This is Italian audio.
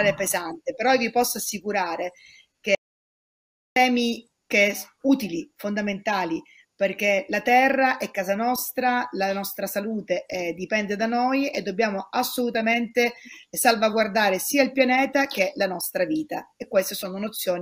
pesante, però vi posso assicurare temi che utili, fondamentali, perché la terra è casa nostra, la nostra salute eh, dipende da noi e dobbiamo assolutamente salvaguardare sia il pianeta che la nostra vita. E queste sono nozioni